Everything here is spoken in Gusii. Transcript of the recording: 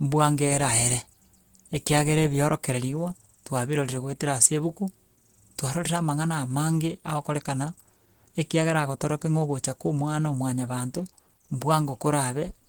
bwango eraere, ekiagera ebiorokereriwa twabirorire goetera ase ebuku, twarorire amang'ana amange, agokorekana, ekiagera agotoroki ng'a ogocha kwa omwana omwanyabanto, bwango korabe,